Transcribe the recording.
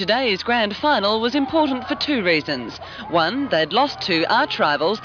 today's grand final was important for two reasons. One, they'd lost to arch rivals,